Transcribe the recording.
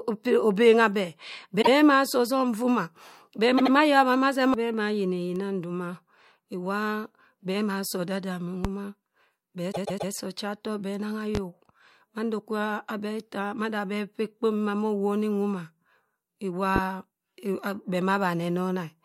Obengha beh, beh maa sii osom nwo ma. Be ma ayin eyina ndoma, iwaa, beh maa sii odadami nwoma beh si ochatok be nangha ayok. mando abah ittaa mada beh abha ekpo mboma mowoni nwoma e. iwa, beh ma abhani enona e.